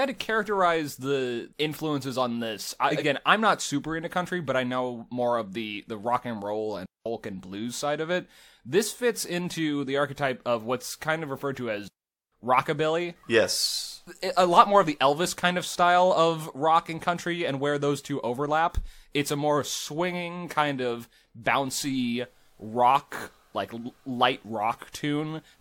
had to characterize the influences on this, I, again, I'm not super into country, but I know more of the the rock and roll and folk and blues side of it. This fits into the archetype of what's kind of referred to as rockabilly. Yes. A lot more of the Elvis kind of style of rock and country and where those two overlap. It's a more swinging kind of bouncy rock, like light rock tune